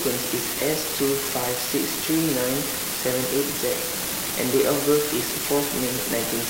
sequence IS S two five six three nine seven eight Z and Date of birth IS Fourth May nineteen